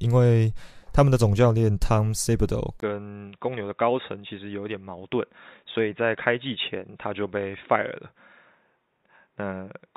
因为他们的总教练汤姆·西 d o 跟公牛的高层其实有点矛盾，所以在开季前他就被 fire 了。那